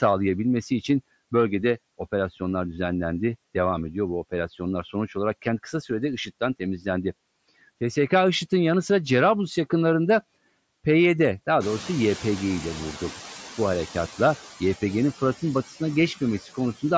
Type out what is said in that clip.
sağlayabilmesi için bölgede operasyonlar düzenlendi. Devam ediyor bu operasyonlar. Sonuç olarak kent kısa sürede IŞİD'den temizlendi. TSK IŞİD'in yanı sıra Cerablus yakınlarında PYD daha doğrusu YPG'yi de vurdu. Bu harekatla YPG'nin Fırat'ın batısına geçmemesi konusunda